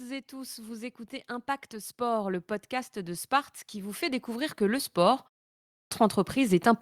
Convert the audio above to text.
et tous, vous écoutez Impact Sport, le podcast de Sparte qui vous fait découvrir que le sport, votre entreprise, est un pari